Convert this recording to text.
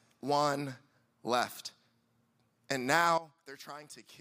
one left. And now they're trying to